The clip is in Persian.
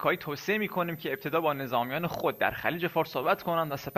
توصیه می کنیم که ابتدا با نظامیان خود در خلیج فارس صحبت کنند و سپس